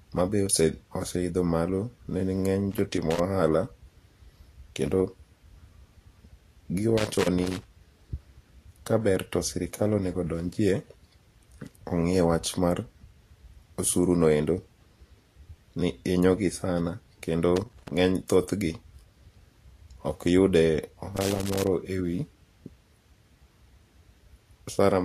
mabe ose oseitho malo ne ngeny jotimo ohala, kendo giwacho ni ka ber to serikal onigo donjie ongi'e wach mar osurunoendo ni inyogi sana kendo nge'ny thothgi ok giyude ohala moro e wi osara